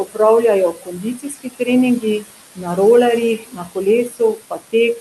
opravljajo kondicijski treningi, na rolerjih, na kolesu, pa tek,